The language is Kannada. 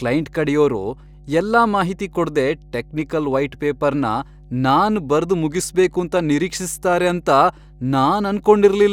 ಕ್ಲೈಂಟ್ ಕಡೆಯೋರು ಎಲ್ಲಾ ಮಾಹಿತಿ ಕೊಡ್ದೆ ಟೆಕ್ನಿಕಲ್ ವೈಟ್ ಪೇಪರ್ನ ನಾನ್ ಬರ್ದ್ ಮುಗಿಸ್ಬೇಕೂಂತ ನಿರೀಕ್ಷಿಸ್ತಾರೆ ಅಂತ ನಾನ್ ಅನ್ಕೊಂಡಿರ್ಲಿಲ್ಲ.